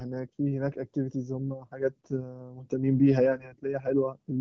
هناك في هناك اكتيفيتيز هم حاجات آه، مهتمين بيها يعني هتلاقيها حلوة